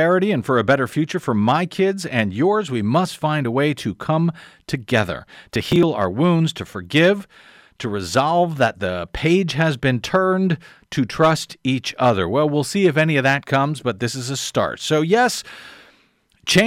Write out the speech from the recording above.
and for a better future for my kids and yours, we must find a way to come together, to heal our wounds, to forgive." to resolve that the page has been turned to trust each other. Well, we'll see if any of that comes, but this is a start. So, yes, change